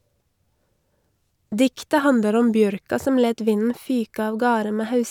Diktet handlar om bjørka som let vinden fyka avgarde med